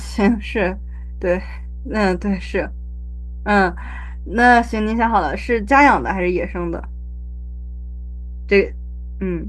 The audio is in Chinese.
行是，对，嗯对是，嗯，那行，您想好了，是家养的还是野生的？这，嗯